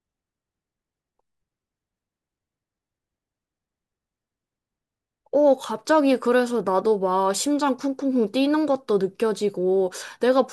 어, 갑자기 그래서 나도 막 심장 쿵쿵쿵 뛰는 것도 느껴지고, 내가